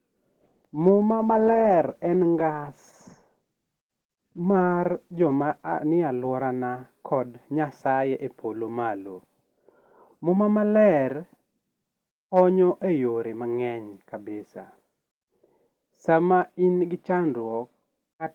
Muma maler en ngas, mar joma nie aluora na kod nyasaye e polo malo. Muma maler konyo e yore mangeny kabisa ,sama in gi chandruok kata